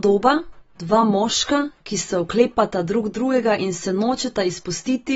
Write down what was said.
podoba, dva moška, ki se oklepata drug drugega in se nočeta izpustiti,